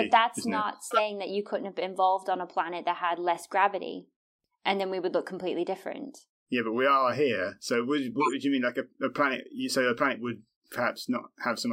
But that's not it? saying that you couldn't have been involved on a planet that had less gravity and then we would look completely different. Yeah, but we are here. So, would, what do you mean? Like a, a planet? You say a planet would perhaps not have so